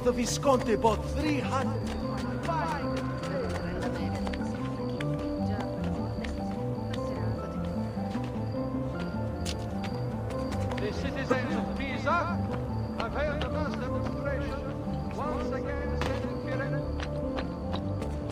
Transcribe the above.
Visconti bought 300... citizens of peace. Sir, I failed the first demonstration. Once again, send it Pirelli.